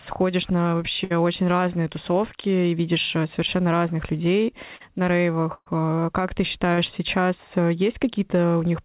ходишь на вообще очень разные тусовки и видишь э, совершенно разных людей на рейвах. Э, как ты считаешь, сейчас э, есть какие-то у них